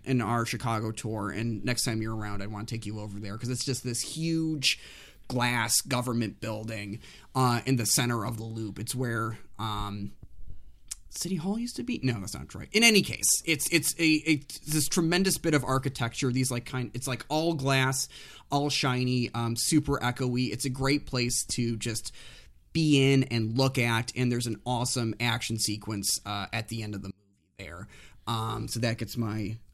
in our Chicago tour. And next time you're around, I want to take you over there because it's just this huge glass government building uh, in the center of the loop. It's where um, City Hall used to be? No, that's not Troy. In any case, it's it's a, this tremendous bit of architecture. These like kind, it's like all glass, all shiny, um, super echoey. It's a great place to just be in and look at. And there's an awesome action sequence uh, at the end of the there. Um, so that gets my